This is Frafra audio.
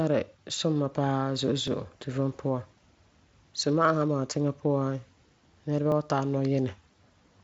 tari sum mɛ paa zo'e zo'e vom puan. Suma'asum san bɔna tiŋa puan nɛreba wan tara nɔyinɛ.